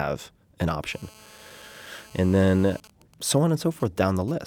have an option. And then so on and so forth down the